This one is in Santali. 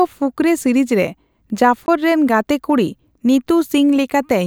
ᱯᱷᱩᱠᱨᱮ ᱥᱤᱨᱤᱡᱽ ᱨᱮ ᱡᱟᱯᱷᱚᱨ ᱨᱮᱱ ᱜᱟᱛᱮᱠᱩᱲᱤ ᱱᱤᱛᱩ ᱥᱤᱝᱦᱚ ᱞᱮᱠᱟᱛᱮᱭ